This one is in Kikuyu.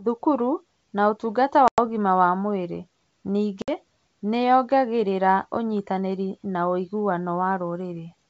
thukuru, na ũtungata ũgima wa mwĩrĩ. Ningĩ ,nĩ yongagĩrĩra ũnyitanĩri na ũiguano wa rũrĩrĩ